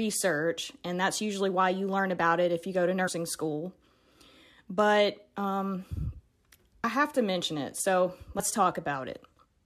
research, and that's usually why you learn about it if you go to nursing school. But um, I have to mention it, so let's talk about it.